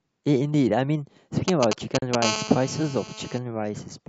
eh indeed I mean speaking about Chicken Rice prices of Chicken Rice is been